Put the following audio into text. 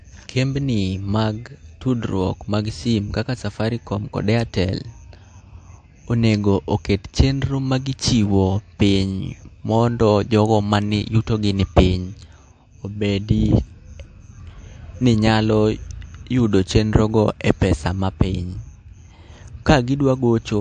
Kembni mag tudruok mag sim kaka Safaricom kod Airtel onego oket chenro ma gichiwo piny. Mondo jogo mani yutogi ni piny, obedi ni nyalo yudo chenro go e pesa ma piny. Ka gidwa gocho,